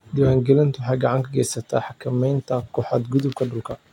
Diiwaangelintu waxay gacan ka geysataa xakamaynta ku xadgudubka dhulka.